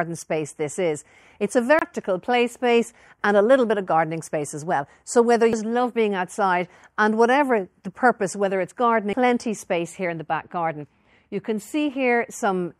space this is. It's a very practical play space and a little bit of gardening space as well. So whether you just love being outside, and whatever the purpose, whether it's gardening plenty space here in the back garden. You can see here some